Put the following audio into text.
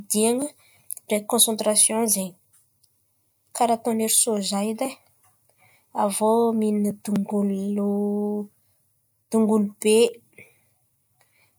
ndraiky konsentrasion zen̈y. Karà ataon̈y ery soja edy ai, avô mihina dongolo dongolo be,